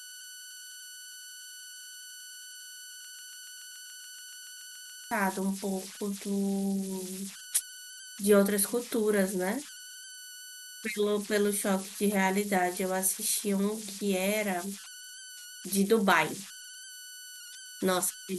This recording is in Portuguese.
gostado um pouco do, de outras culturas, né? Pelo, pelo choque de realidade, eu assisti um que era de Dubai. Nossa,